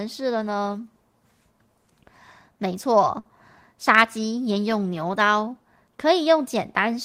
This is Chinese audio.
式了呢？没错，杀鸡焉用牛刀，可以用简单